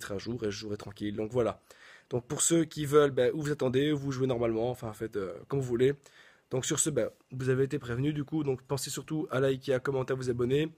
mettrai à jour et je jouerai tranquille. Donc voilà. Donc pour ceux qui veulent, vous attendez, vous jouez normalement, enfin en fait, euh, comme vous voulez. Donc sur ce, vous avez été prévenus du coup, donc pensez surtout à liker, à commenter, à vous abonner.